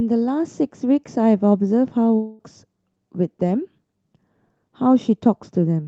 the last six weeks I have observed how works with them how she talks to them